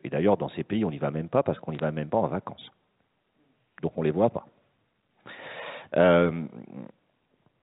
Et d'ailleurs, dans ces pays, on n'y va même pas parce qu'on n'y va même pas en vacances. Donc on ne les voit pas. euh,